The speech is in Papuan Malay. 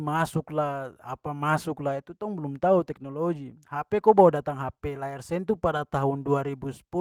masuk lah, apa masuk lah, itu tong belum tahu teknologi. Hp ko bawa datang HP layar sentuh pada tahun dua ribu sepuluh